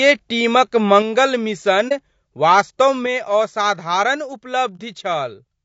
टीमक मङ्गल मिशन वास्तवमे असाधारण उपलब्धि छल!